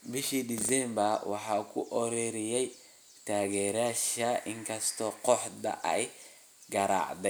Bishii December waxaa ku ooriyay taageerayaashiisa inkastoo kooxda ay garaacday